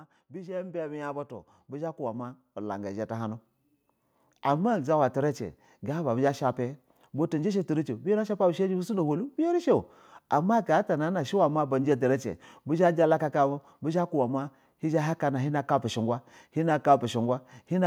bɛzha ba bɛ bya butu ama uza wa tiricɛ gaba a buzha bashapɛ butu jishe tiricɛ ba sha ba shapa bu su shanɛ na ulu ama aka ata shɛ ma bujɛ tɛ ricɛ bu zha jala ka ba ha zha hɛ na ka pu shig, gabu shuga.